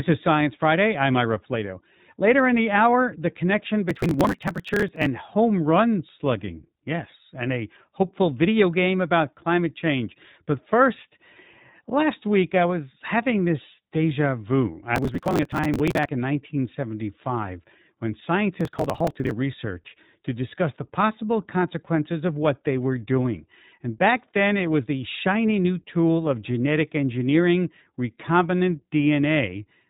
is Science Friday. I'm Ira Flatow. Later in the hour, the connection between warmer temperatures and home run slugging. Yes, and a hopeful video game about climate change. But first, last week I was having this deja vu. I was recalling a time way back in 1975 when scientists called a halt to their research to discuss the possible consequences of what they were doing. And back then, it was the shiny new tool of genetic engineering, recombinant DNA,